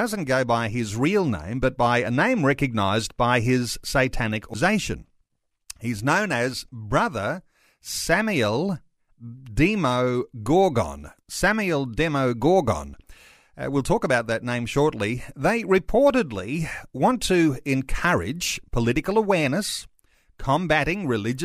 doesn't go by his real name, but by a name recognized by his satanic organization. He's known as Brother Samael Demo Gorgon. Samael Demo Gorgon. Uh, we'll talk about that name shortly. They reportedly want to encourage political awareness, combating religious